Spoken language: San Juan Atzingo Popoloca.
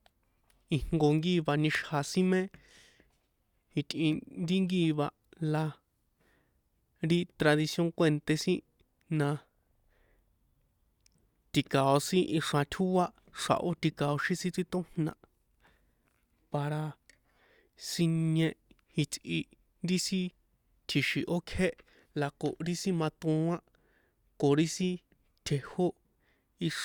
ijnko ngíva nixja sin mé itꞌin nti ngíva la ri tradición kuènté sin na ti̱kao̱ sin ixran tjóa xra̱hó tji̱kao̱xín sin chrítójna̱ para sinie itsꞌi ri sin tji̱xi̱n ókjé la ko ri sin matoan ko ri sin tjejó